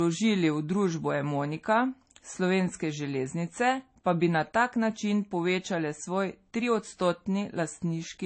vložili v družbo Emonika, Slovenske železnice pa bi na tak način povečale svoj triodstotni lastniški